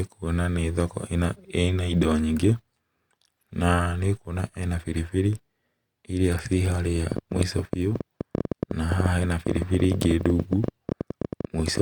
kuona nĩ thoko ĩna ĩna indo nyingĩ, na nĩ kuona ĩna biribiri, iria ciĩ harĩa mũico biũ, na haha hena biribiri ingĩ ndungu, mũico